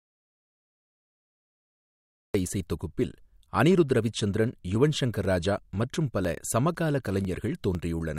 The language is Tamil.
இசைத் தொகுப்பில் அனிருத் ரவிச்சந்திரன், யுவன் ஷங்கர் ராஜா மற்றும் பல சமகாலக் கலைஞர்கள் தோன்றியுள்ளனர்.